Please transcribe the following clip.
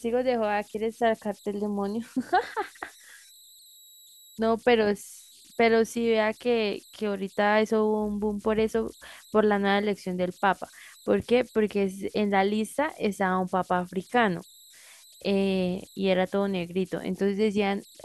Testigos de Jehová quiere sacarte el demonio. No, pero, s- pero sí vea que, que ahorita eso hubo un boom por eso, por la nueva elección del Papa. ¿Por qué? Porque es- en la lista estaba un Papa africano. eh, y era todo negrito. Entonces decían,